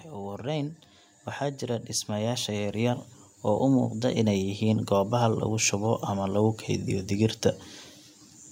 Ugu horeyn, waxaa jira dhismayaasha yar yar oo u muuqda inay yihiin goobaha lagu shubo ama lagu kaydiyo digirta.